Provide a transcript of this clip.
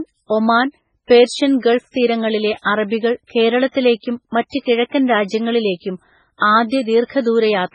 Oman, Persian Gulf തീരങ്ങളിലെ അറബികൾ കേരളത്തിലേക്കും മറ്റ് കിഴക്കൻ രാജ്യങ്ങളിലേക്കും ആദ്യ ദീർഘദൂര യാത്ര